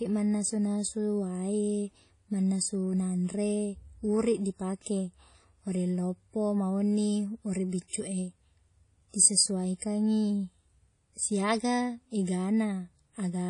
mannasu-nasu wae mannasu nanre uriq dipake uriq loppo mauni uriq biccu e disesuaikangngi siaga egana aga-aga